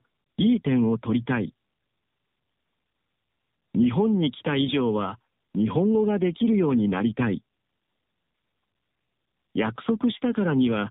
いい点を取りたい日本に来た以上は日本語ができるようになりたい約束したからには